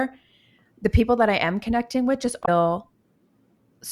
the people that I am connecting with just feel